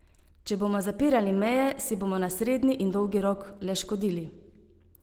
Če bomo zapirali meje, si bomo na srednji in dolgi rok le škodili.